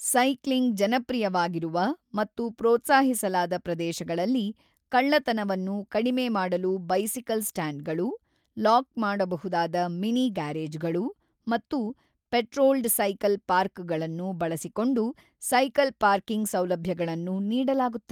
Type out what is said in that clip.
Cycling ಜನಪ್ರಿಯವಾಗಿರುವ ಮತ್ತು ಪ್ರೋತ್ಸಾಹಿಸಲಾದ ಪ್ರದೇಶಗಳಲ್ಲಿ, ಕಳ್ಳತನವನ್ನು ಕಡಿಮೆ ಮಾಡಲು ಬೈಸಿಕಲ್ ಸ್ಟ್ಯಾಂಡ್‌ಗಳು, ಲಾಕ್ ಮಾಡಬಹುದಾದ ಮಿನಿ-ಗ್ಯಾರೇಜ್‌ಗಳು ಮತ್ತು ಪೆಟ್ರೋಲ್ಡ್ ಸೈಕಲ್ ಪಾರ್ಕ್‌ಗಳನ್ನು ಬಳಸಿಕೊಂಡು ಸೈಕಲ್-ಪಾರ್ಕಿಂಗ್ ಸೌಲಭ್ಯಗಳನ್ನು ನೀಡಲಾಗುತ್ತದೆ.